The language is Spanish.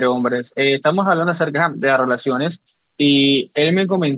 hombres. Eh, estamos hablando acerca de las relaciones y él me